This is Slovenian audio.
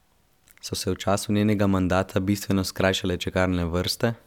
So se v času njenega mandata bistveno skrajšale čakalne vrste?